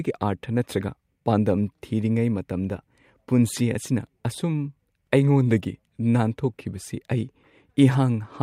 ꯑꯔꯊ ꯅꯠꯇ꯭ꯔꯒ ꯄꯥꯟꯗꯝ ꯊꯤꯔꯤꯉꯩ ꯃꯇꯝꯗ ꯄꯨꯟꯁꯤ ꯑꯁꯤꯅ ꯑꯁꯨꯝ ꯑꯩꯉꯣꯟꯗꯒꯤ ꯅꯥꯟꯊꯣꯛꯈꯤꯕꯁꯤ ꯑꯩ ꯏꯍꯥꯡ